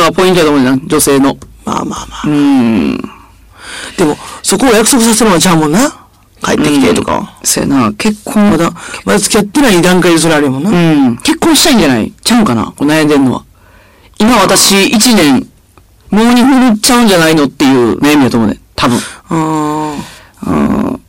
がポイントだと思うんだよな、女性の。まあまあまあ。うん。でも、そこを約束させるのはちゃうもんな。帰ってきてとか、うん、せやな、結婚。まだ、まだ付き合ってない段階でそれあれもんな。うん。結婚したいんじゃないちゃうんかな悩んでんのは。今私、1年、もうに振るっちゃうんじゃないのっていう悩みだと思うね。多分。うん。